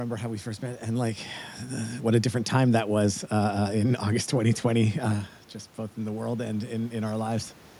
remember how we first met and like what a different time that was uh, uh in August 2020, uh, just both in the world and in, in our lives.